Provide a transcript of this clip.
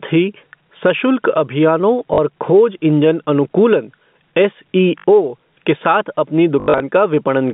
ही, सशुल्क अभियानों और खोज इंजन अनुकूलन एसईओ के साथ अपनी दुकान का विपणन